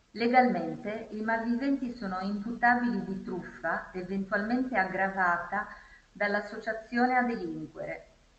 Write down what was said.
Legalmente, i malviventi sono imputabili di truffa, eventualmente aggravata dall'associazione a delinquere.